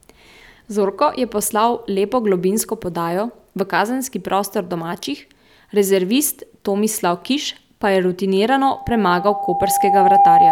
Zorko je poslal lepo globinsko podajo v kazenski prostor domačih, rezervist Tomislav Kiš pa je rutinirano premagal koprskega vratarja.